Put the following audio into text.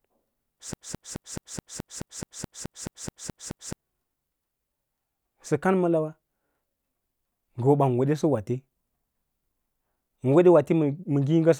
sə kan ma lawa ngə ho ɓan wesesə wate, ən weɗe wate ma ngiĩga